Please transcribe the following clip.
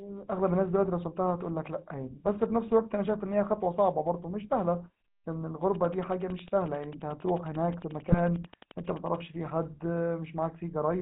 أغلب الناس دلوقتي لو سبتها هتقول لك لأ يعني بس في نفس الوقت أنا شايف إن هي خطوة صعبة برضه مش سهلة لأن الغربة دي حاجة مش سهلة يعني أنت هتروح هناك في مكان أنت ما تعرفش فيه حد آه، مش معاك فيه قرايبك